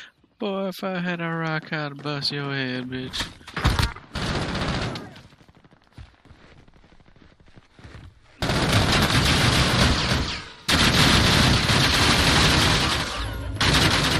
Boy, if I had a rock, I'd bust your head, bitch.